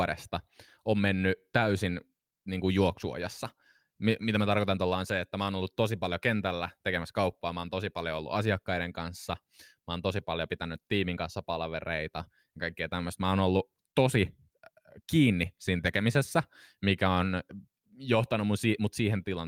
vuodesta on mennyt täysin niin kuin juoksuajassa. M- mitä mä tarkoitan tuolla on se, että mä oon ollut tosi paljon kentällä tekemässä kauppaa, mä oon tosi paljon ollut asiakkaiden kanssa, mä oon tosi paljon pitänyt tiimin kanssa palavereita ja kaikkea tämmöistä. Mä oon ollut tosi äh, kiinni siinä tekemisessä, mikä on johtanut mun si- mut siihen